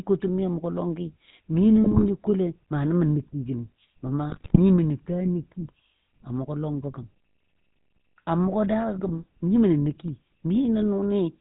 kotəm mi a mʊgɔ lɔngi, mi nə nʊnɨ kole mana mə nə kii gəni. Mə ma mi mə nən kaa nə kii a mʊgɔ lɔngɔ gəm, a mʊgɔ daago gəm mi mə nə na kii, mi nə nʉnɨ